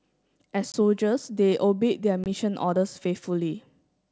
as soldiers they obeyed their mission orders faithfully